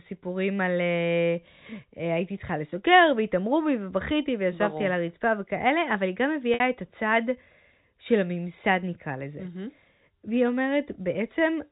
הסיפורים על אה, אה הייתי צריכה לסוכר, והתעמרו בי, ובכיתי, וישבתי ברור. על הרצפה וכאלה, אבל היא גם מביאה את הצד של הממסד, נקרא לזה. Mm-hmm. והיא אומרת, בעצם,